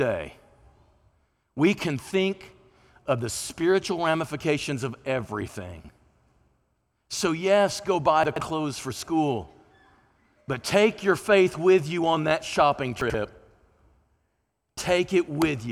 day. We can think of the spiritual ramifications of everything. So, yes, go buy the clothes for school, but take your faith with you on that shopping trip. Take it with